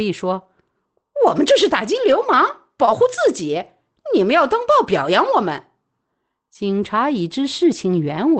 莉说：“我们这是打击流氓，保护自己，你们要登报表扬我们。”警察已知事情原